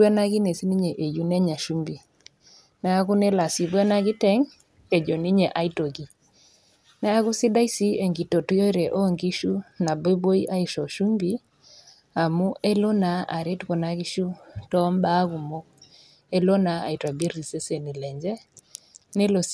ena kine siininye ayou nenya shumbi, neaku nelo aasipu ena kiteng' ejo ninye aitoki . Neaku sidai sii enkitotore oo nkishu nabo ewuoi aisho shumbi amu ewuo naa aret Kuna kishu too imbaa kumok, kelo sii aitobir iseseni lenye,